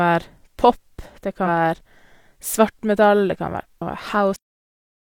være pop, det kan være svartmetall, det kan være kan være house,